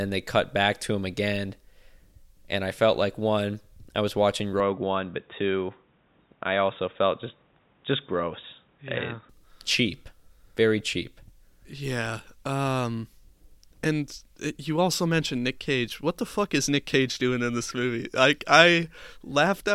then they cut back to him again. And I felt like one, I was watching Rogue One, but two, I also felt just just gross, yeah. Eh, cheap, very cheap. Yeah. Um, and you also mentioned Nick Cage. What the fuck is Nick Cage doing in this movie? Like I laughed